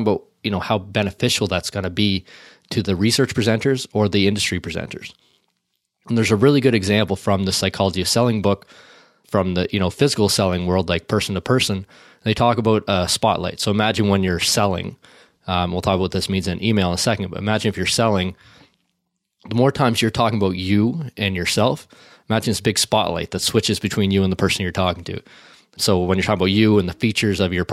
about you know how beneficial that's going to be to the research presenters or the industry presenters. And there's a really good example from the psychology of selling book from the you know physical selling world, like person to person. They talk about a uh, spotlight. So imagine when you're selling. Um, we'll talk about what this means in email in a second. But imagine if you're selling, the more times you're talking about you and yourself, imagine this big spotlight that switches between you and the person you're talking to. So when you're talking about you and the features of your